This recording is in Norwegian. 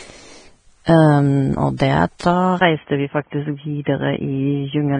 Og deretter reiste vi faktisk videre i jungelen.